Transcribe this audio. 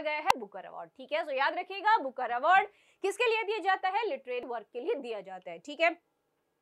गया है Booker award ठीक है सो याद रखिएगा बुकर अवार्ड किसके लिए दिया जाता है लिटरेरी वर्क के लिए दिया जाता है ठीक है